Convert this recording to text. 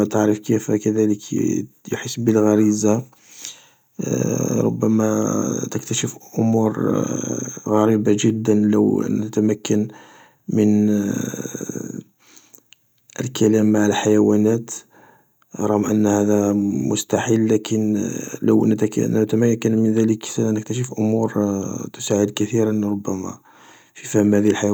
تعرف كيف كذلك يحس بالغريزة، ربما تكتشف أمور غريبة جدا لو نتمكن من الكلام مع الحيوانات رغم أن هذا مستحيل، لكن لو نتمكن من ذلك سنكتشف أمور تساعد كثيرا ربما في فهم هذه الحيوانات